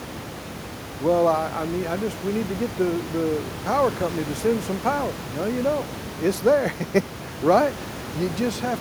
Well, I, I, need, I just, we need to get the, the power company to send some power. No, you don't. It's there, right? You just have